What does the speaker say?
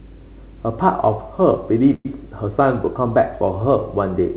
a part of her believes her son will come back for her one day